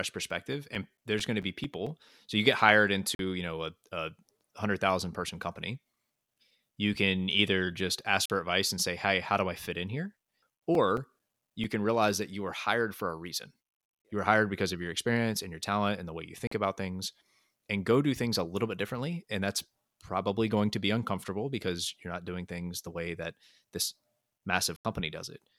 perspective, and there's going to be people. So you get hired into you know a, a hundred thousand person company, you can either just ask for advice and say, Hey, how do I fit in here? Or you can realize that you were hired for a reason. You were hired because of your experience and your talent and the way you think about things, and go do things a little bit differently. And that's probably going to be uncomfortable because you're not doing things the way that this massive company does it.